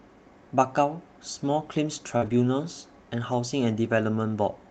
Bakau Small Claims Tribunals and Housing and Development Board